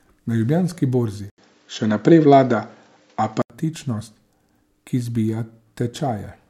Na Ljubljanski borzi še naprej vlada apatičnost, ki zbija tečaje.